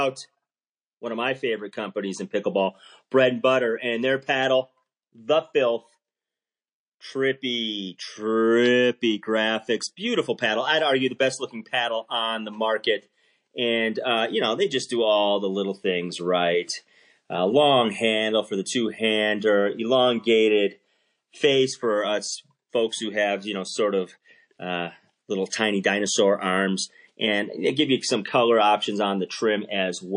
one of my favorite companies in pickleball, Bread and Butter, and their paddle, The Filth. Trippy, trippy graphics, beautiful paddle. I'd argue the best looking paddle on the market. And, uh, you know, they just do all the little things right. Uh, long handle for the two hander, elongated face for us folks who have, you know, sort of. Uh, little tiny dinosaur arms. And they give you some color options on the trim as